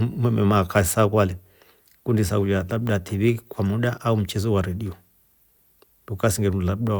nlo ngemaa kasi sakwa le ngikundi isakuulia labda tiifi kwa muda au mchezo wa redio ukasi labda